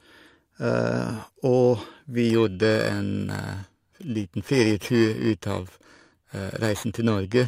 Og vi gjorde en f liten ferietur ut av reisen til Norge.